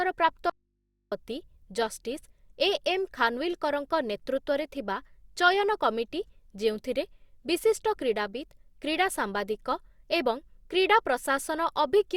ଅବସରପ୍ରାପ୍ତ ବିଚାରପତି justice A M ଖାନୱିଲକରଙ୍କ ନେତୃତ୍ୱରେ ଥିବା ଚୟନ କମିଟି ଯେଉଁଥିରେ ବିଶିଷ୍ଟ କ୍ରୀଡ଼ାବିତ, କ୍ରୀଡ଼ା ସାମ୍ବାଦିକ ଏବଂ କ୍ରୀଡ଼ା ପ୍ରଶାସନ ଅଭିଜ୍ଞତା